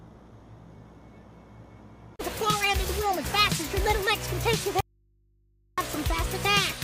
going as fast as your little legs can take you there. have some fast attack.